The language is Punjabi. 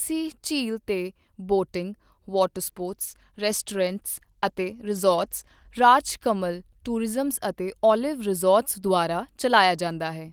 ਝੀਲ ਤੇ ਬੋਟਿੰਗ, ਵਾਟਰਸਪੋਰਟਸ, ਰੈਸਟੋਰੈਂਟ ਅਤੇ ਰਿਜ਼ੌਰਟ, ਰਾਜਕਮਲ ਟੂਰਿਜ਼ਮ ਅਤੇ ਓਲਿਵ ਰਿਜ਼ੌਰਟਸ ਦੁਵਾਰਾ ਚਲਾਇਆ ਜਾਂਦਾ ਹੈ।